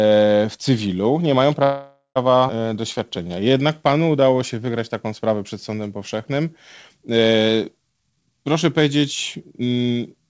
w cywilu, nie mają prawa e, do świadczenia. Jednak panu udało się wygrać taką sprawę przed sądem powszechnym. E, proszę powiedzieć, mm,